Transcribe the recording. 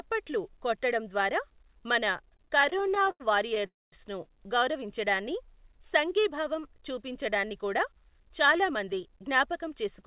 చప్పట్లు కొట్టడం ద్వారా మన కరోనా వారియర్స్ ను గౌరవించడాన్ని, సంఘీభావం చూపించడాన్ని కూడా చాలా మంది జ్ఞాపకం